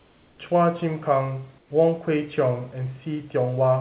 Chua Chim Kang Wong Kwei Cheong and See Tiong Wah